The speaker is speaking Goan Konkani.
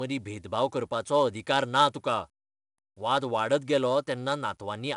भेदभाव करपाचो अधिकार ना तुका. वाद वाडत गेलो तेन्ना नातवांनी